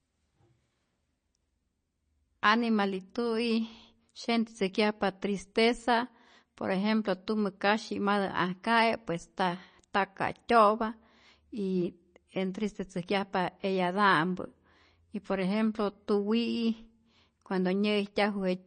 Animalitu'i syentitzäjkyajpa tristeza, por ejemplo tumä kasyi matä ajka'e pues ta ta ka'tyo'pa y entristetzäjkyajpa eyata'mpä, y por ejemplo tuwi'i cuando nyä'ijtyaju je